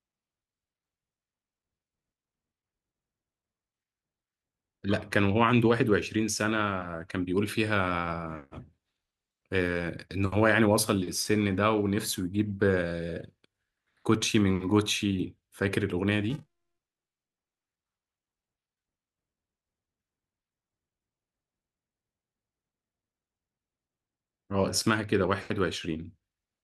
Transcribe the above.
لا كان وهو عنده 21 سنة كان بيقول فيها آه، إن هو يعني وصل للسن ده ونفسه يجيب آه، كوتشي من جوتشي فاكر الأغنية دي؟ اه اسمها كده 21